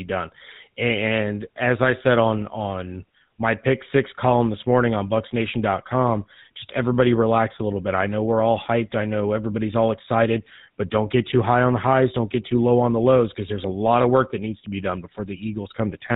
done. And as I said on on my pick six column this morning on bucsnation.com. Just everybody relax a little bit. I know we're all hyped. I know everybody's all excited, but don't get too high on the highs. Don't get too low on the lows because there's a lot of work that needs to be done before the Eagles come to